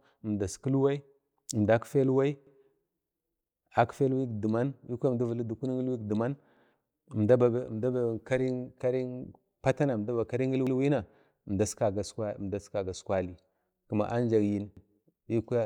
əmdaskilwai, əmdatfelwai akfe ilwaik diman bikwaya əmda atfe ilwaik diman, əmda ba karai ilwaina əmdaskaga suwali kima anjale yim bikwa